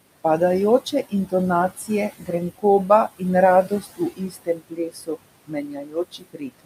Padajoče intonacije, grenkoba in radost v istem plesu, menjajočih ritmih